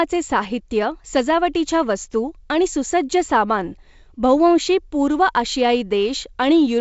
साहित्य, सजावटीच्या वस्तू आणि सुसज्ज सामान बव्हंशी पूर्व आशियाई देश आणि